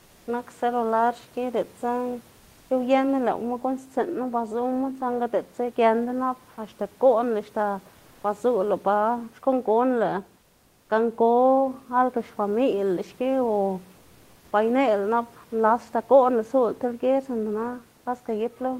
dziꞌk nak sedular xki diꞌltsa xki uyenu lëꞌma guꞌnnstsiꞌnu ba zuma saꞌnga diꞌltsa giendu nap axta goꞌnlá axta ba zuꞌlá ba xkuꞌn gonlá gan go algo xfamiꞌl- lá xki o ba ineꞌlá nap nlas axta goꞌnlá zuꞌlá ti lger sinda nana gibla